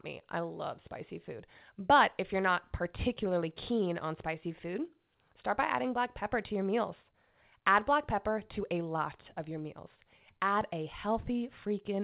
me. I love spicy food. But if you're not particularly keen on spicy food, start by adding black pepper to your meals. Add black pepper to a lot of your meals. Add a healthy freaking